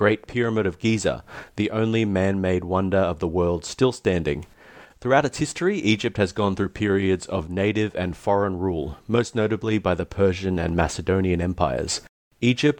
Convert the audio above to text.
Great Pyramid of Giza, the only man made wonder of the world still standing. Throughout its history, Egypt has gone through periods of native and foreign rule, most notably by the Persian and Macedonian empires. Egypt